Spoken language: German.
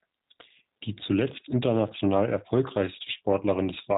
Die zuletzt international erfolgreichste Sportlerin des